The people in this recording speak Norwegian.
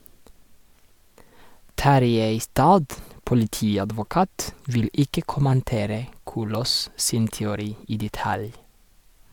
Tarjei Istad, politiadvokat, vil ikke kommentere Kolås sin teori i detalj.